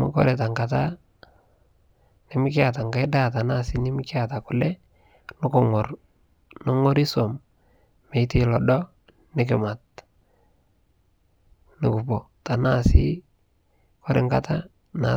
kore tankataa nimikiata ng'hai daa tana sii nimikiataa kulee nukungor nongorii som meitai lodoo nikimat nukupuo, tanaa sii kore nkataa